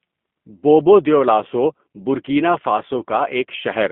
بوبو Dioulasso Burkina Faso کا ایک شہر